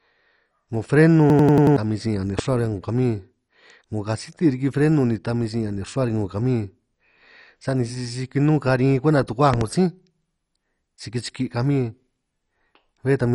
'ngo freno ta mi si ña'an nin' rruhua riñan 'ngo kamin, 'ngo kasiti riki freno ni ta min si ña'an nin' rruhua riki 'ngo kamin, sani sisi si kinun karin kwenta tukuaj 'ngo sí si kisiki' kamin, bé tan